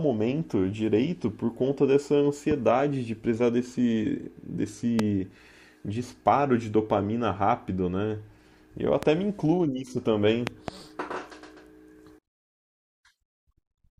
momento direito por conta dessa ansiedade de precisar desse, desse disparo de dopamina rápido, né? E eu até me incluo nisso também.